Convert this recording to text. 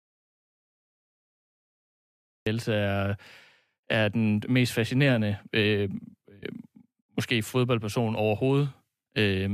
Bielsa er, er den mest fascinerende øh, øh måske fodboldperson overhovedet. Øh,